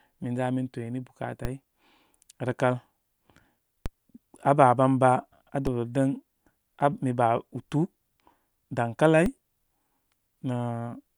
min za min toymi bukatai. Rəkal aa baban baa, aa dəwdədən. Ap mi ba ubartā, dankalai, nə